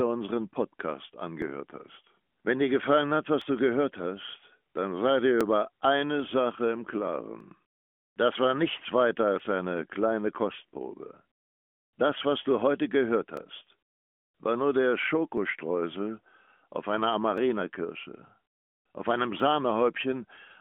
unseren Podcast angehört hast. Wenn dir gefallen hat, was du gehört hast, dann sei dir über eine Sache im Klaren. Das war nichts weiter als eine kleine Kostprobe. Das, was du heute gehört hast, war nur der Schokostreusel auf einer Amarena-Kirsche, auf einem Sahnehäubchen,